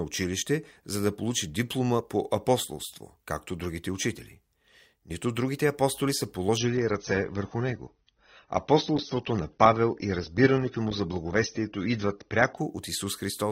училище, за да получи диплома по апостолство, както другите учители. Нито другите апостоли са положили ръце върху него – Апостолството на Павел и разбирането му за благовестието идват пряко от Исус Христос